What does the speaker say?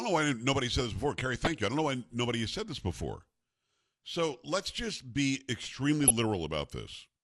know why nobody said this before. Carrie, thank you. I don't know why nobody has said this before. So let's just be extremely literal about this.